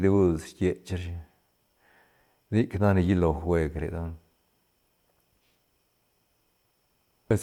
duls rquiech ra shi sic nac ni rllilo jueg re don es